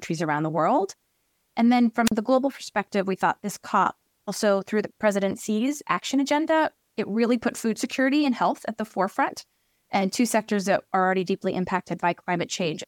countries around the world. And then from the global perspective, we thought this COP, also through the presidency's action agenda, it really put food security and health at the forefront and two sectors that are already deeply impacted by climate change.